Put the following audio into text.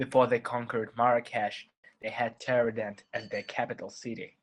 Before they conquered Marrakech, they had Taroudannt as their capital city.